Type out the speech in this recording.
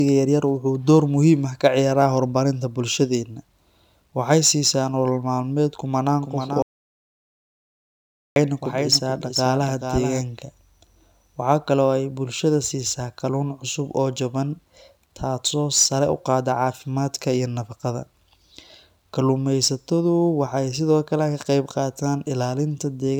yaryar wuxuu door muhiim ah ka ciyaaraa horumarinta bulshadeena. Waxay siisaa nolol-maalmeed kumannaan qof oo waxayna kobcisaa dhaqaalaha deegaanka. Waxaa kale oo ay bulshada siisaa kalluun cusub oo jaban, taasoo sare u qaadda caafimaadka iyo nafaqada. Kalluumaysatadu waxay sidoo kale ka qayb qaataan ilaalinta